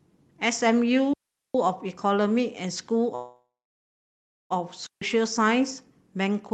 S M U of Economic and School of Social Science